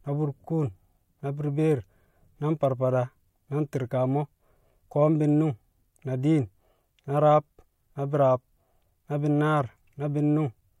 na burkuun, na burbeer, na farfada, na ti̱rkamo̱, ko̱o̱m bi̱nnu̱ng, na diin, na rab, na bi̱raab, na bi̱nnaar, na bi̱nnu̱ng,